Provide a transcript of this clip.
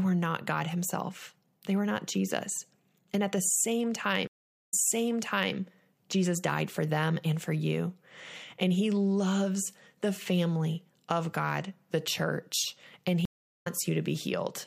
were not God Himself, they were not Jesus. And at the same time, Jesus died for them and for you. And He loves the family of God, the church, and He wants you to be healed.